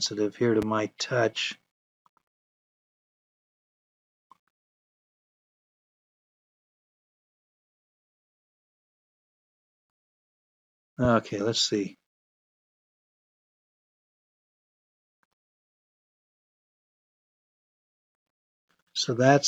here to my touch. Okay, let's see. So that's